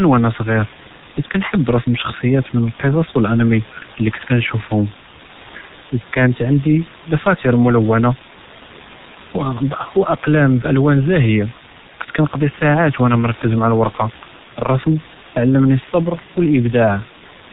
ואנא סג'יר חית כנחב רסם שחשיאת מן קִצצ ואנִמי לי כנת כנשופהם, וכאנת ענדִי דפאתר מלונָה ואקלם בּאלואן זאהיה, כנת כנקצ'י סאעאת ואנא מרכּז מע אלוורקה, ארסם עלמני א־סבר ואִבּדע